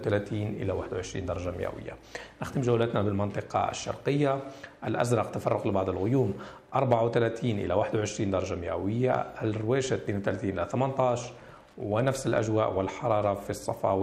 33 إلى 21 درجة مئوية نختم جولتنا بالمنطقة الشرقية الأزرق تفرق لبعض الغيوم 34 إلى 21 درجة مئوية الرويشة 32 إلى 18 ونفس الأجواء والحرارة في الصفاوي